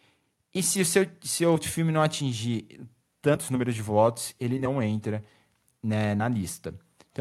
e se o seu, seu filme não atingir tantos números de votos, ele não entra né, na lista. Então,